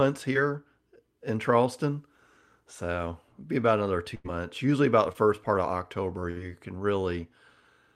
months here in Charleston. So, be about another two months. Usually, about the first part of October, you can really